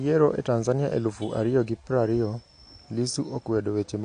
Yiero e Tanzania elufu ariyo gi prariyo: Lissu okwedo weche